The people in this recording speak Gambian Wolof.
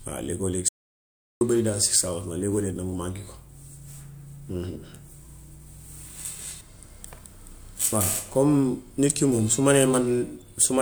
Waaw léegoo-leeg ba bari daal six hours la. Léegoo-leeg nag mu mànke ko. Waaw nit moom su manee man. Su